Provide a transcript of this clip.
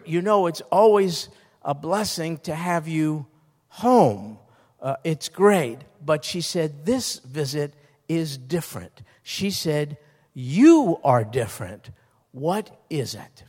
you know, it's always a blessing to have you home. Uh, it's great. But she said, this visit is different. She said, You are different. What is it?